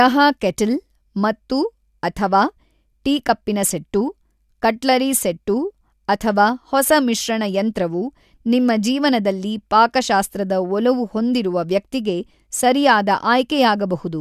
ಚಹಾ ಕೆಟಲ್ ಮತ್ತು/ಅಥವಾ ಟೀಕಪ್ಪಿನ ಸೆಟ್ಟು, ಕಟ್ಲರಿ ಸೆಟ್ಟು ಅಥವಾ ಹೊಸ ಮಿಶ್ರಣ ಯಂತ್ರವು ನಿಮ್ಮ ಜೀವನದಲ್ಲಿ ಪಾಕಶಾಸ್ತ್ರದ ಒಲವು ಹೊಂದಿರುವ ವ್ಯಕ್ತಿಗೆ ಸರಿಯಾದ ಆಯ್ಕೆಯಾಗಬಹುದು.